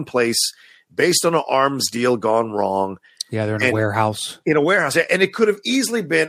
place based on an arms deal gone wrong. Yeah, they're in and, a warehouse. In a warehouse. And it could have easily been